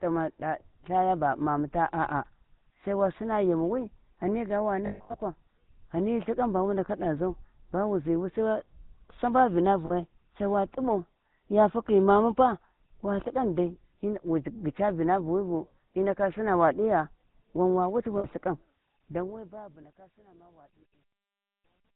damada lthya sai wada sinnau yauwi ghani ghani ga wana kwakwa ghawi lthkama bawuwa ndaka da zau ziwi, sai wa saɓa vinavuwu sawa t`iɓau ya fakhi manu pa wa lhikau dai wu ghica vinavuwivu hi ndaka sina wa di gha wan wa wutiwa lthkau dan we ba ndaka sina ma wa daidan